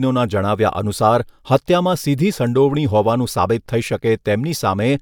ઓવિનોના જણાવ્યા અનુસાર, હત્યામાં સીધી સંડોવણી હોવાનું સાબિત થઈ શકે તેમની સામે